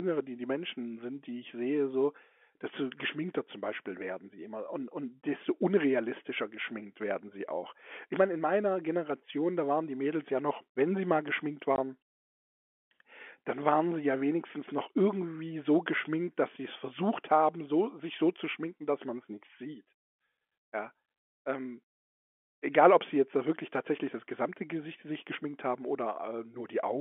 jüngere die, die Menschen sind, die ich sehe, so, desto geschminkter zum Beispiel werden sie immer und, und desto unrealistischer geschminkt werden sie auch. Ich meine, in meiner Generation, da waren die Mädels ja noch, wenn sie mal geschminkt waren, dann waren sie ja wenigstens noch irgendwie so geschminkt, dass sie es versucht haben, so, sich so zu schminken, dass man es nicht sieht. Ja. Ähm, egal, ob sie jetzt da wirklich tatsächlich das gesamte Gesicht sich geschminkt haben oder äh, nur die